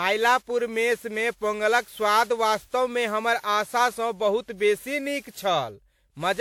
मायलापुर मेसमे पोंगलक स्वाद वास्तवमे हमर आशा सँ बहुत बेसी नीक छल। मजा